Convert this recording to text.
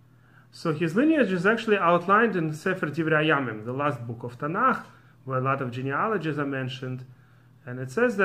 So his lineage is actually outlined in Sefer Divrei the last book of Tanakh, where a lot of genealogies are mentioned. And it says